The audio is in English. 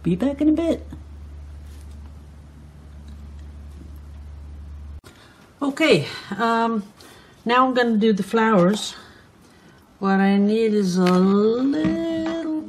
be back in a bit. Okay, um, now I'm going to do the flowers. What I need is a little